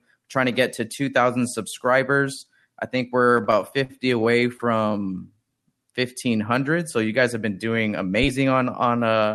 trying to get to 2,000 subscribers. I think we're about 50 away from 1,500. So you guys have been doing amazing on on uh,